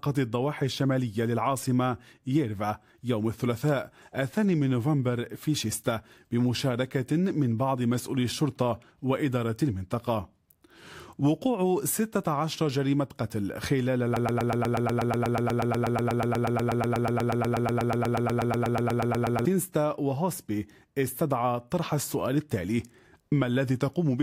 الضواحي الشمالية للعاصمة ييرفا يوم الثلاثاء الثاني من نوفمبر في شيستا بمشاركة من بعض مسؤولي الشرطة وإدارة المنطقة وقوع 16 جريمة قتل خلال العام تينستا وهوسبي استدعى طرح السؤال التالي ما الذي تقوم